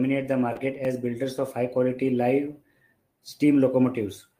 dominate the market as builders of high quality live steam locomotives.